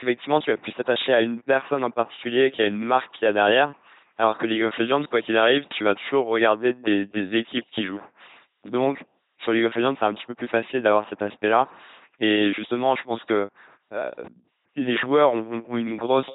effectivement tu vas plus t'attacher à une personne en particulier qui a une marque qui a derrière. Alors que League of Legends, quoi qu'il arrive, tu vas toujours regarder des, des équipes qui jouent. Donc sur League of Legends, c'est un petit peu plus facile d'avoir cet aspect-là. Et justement, je pense que euh, les joueurs ont, une grosse